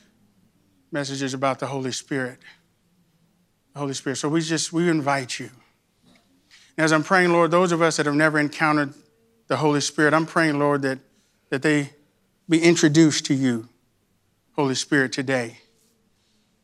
Messages about the Holy Spirit. The Holy Spirit. So we just, we invite you. And as I'm praying, Lord, those of us that have never encountered the Holy Spirit, I'm praying, Lord, that, that they be introduced to you, Holy Spirit, today.